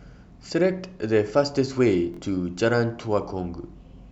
Select The fastest Way to Jalan Tua Kong